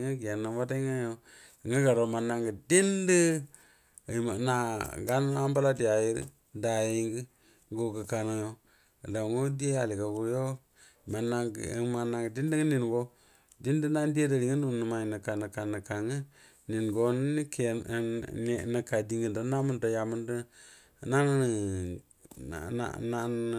ngwə garruw mənna diendə nag an ambulaktə ayrə ngr sugəkanaw yod ow die alligaw monna gə dien da nnan die adari ngwə ningo mu nə may noka nəka nəka ngwə ningo noka rə aywə nananə